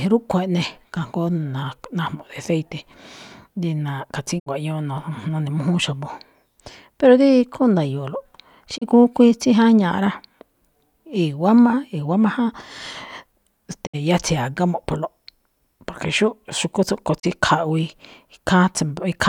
rúꞌkho̱ eꞌne, kajngó najmuꞌ rí aceite rí na̱ꞌkha̱ tsíngua̱ꞌ ñúꞌún no- none̱mújúún xa̱bo. Pero dí ikhúún nda̱yo̱o̱lo̱ꞌ, xí gúkuíín tsíjañaaꞌ rá, i̱wa̱á má-i̱wa̱á máján, ste̱e̱, yatsi̱i a̱ga mo̱ꞌpholóꞌ, porque xú-xu̱kú tsúꞌkho̱ tsí khaꞌwii, kháá-ikháánlóꞌ